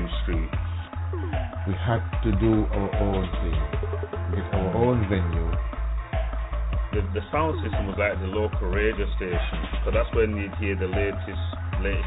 Street. We had to do our own thing, get our own venue. The, the sound system was like the local radio station, because that's when you'd hear the latest, latest